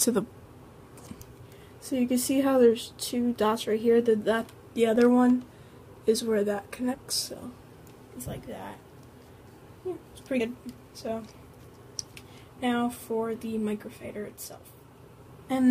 to the, so you can see how there's two dots right here, the, that, the other one is where that connects, so it's like that. Yeah, it's pretty good. So, now for the microfighter itself. And